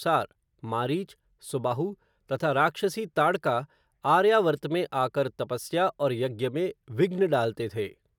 अनुसार, मारीच, सुबाहु तथा राक्षसी ताड़का, आर्यावर्त में आकर, तपस्या और यज्ञ में, विघ्न डालते थे